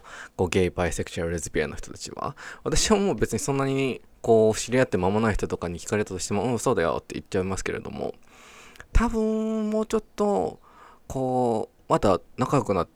こうゲイバイセクシュアルレズビアの人たちは私はもう別にそんなにこう知り合って間もない人とかに聞かれたとしても「うんそうだよ」って言っちゃいますけれども多分もうちょっとこうまだ仲良くなっ